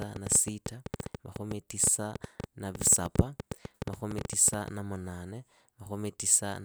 na sita, makhomi tisa na sapa, makhomi tisa na munane, makhomi tisa